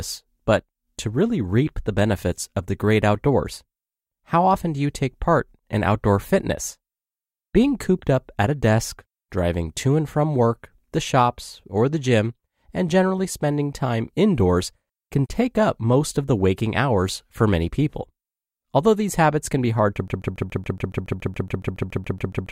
to really reap the benefits of the great outdoors. How often do you take part in outdoor fitness? Being cooped up at a desk, driving to and from work, the shops, or the gym, and generally spending time indoors can take up most of the waking hours for many people. Although these habits can be hard to